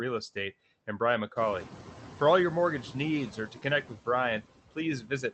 Real Estate and Brian McCauley. For all your mortgage needs or to connect with Brian, please visit